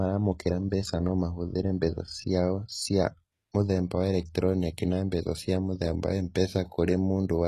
maramũkĩra mbeca no mahũthĩre mbeca ciao cia mũthemba wa eletroniki na mbeca cia mũthemba wa M-Pesa kũrĩ mũndũ wa